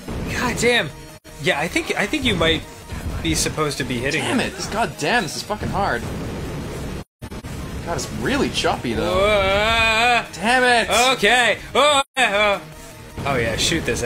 God damn. Yeah, I think I think you might be supposed to be hitting. Damn it! This god damn, this is fucking hard. God, it's really choppy though. Uh, damn it! Okay. Uh, uh oh yeah, shoot this